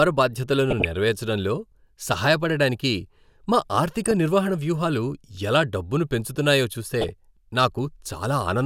బాధ్యతలను నెరవేర్చడంలో సహాయపడటానికి మా ఆర్థిక నిర్వహణ వ్యూహాలు ఎలా డబ్బును పెంచుతున్నాయో చూస్తే నాకు చాలా